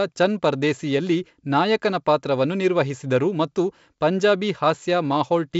ಚನ್ ಪರ್ದೇಸಿಯಲ್ಲಿ, ನಾಯಕನ ಪಾತ್ರವನ್ನು ನಿರ್ವಹಿಸಿದರು ಮತ್ತು ಪಂಜಾಬಿ ಹಾಸ್ಯ , ಮಾಹೋಲ್